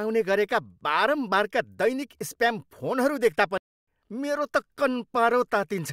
आउने गरेका बारम्बारका दैनिक स्प्याम फोनहरू देख्दा मेरो त कन्पारो तात्तिन्छ